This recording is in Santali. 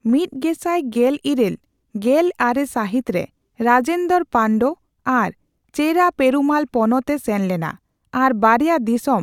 ᱢᱤᱛ ᱜᱮᱥᱟᱭ ᱜᱮᱞ ᱤᱨᱟᱹᱞ ᱼᱜᱮᱞ ᱟᱨᱮ ᱥᱟᱹᱦᱤᱛᱨᱮ, ᱨᱟᱡᱮᱱᱫᱚᱨᱚ ᱯᱟᱱᱰᱚ ᱟᱨ ᱪᱮᱨᱟ ᱯᱮᱨᱩᱢᱟᱞ ᱯᱚᱱᱚᱛ ᱮ ᱥᱮᱱ ᱞᱮᱱᱟ ᱟᱨ ᱵᱟᱨᱭᱟ ᱫᱤᱥᱚᱢ